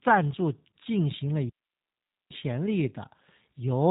赞助进行了一前例的由，